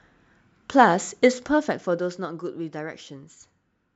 plus it's perfect for those not good with directions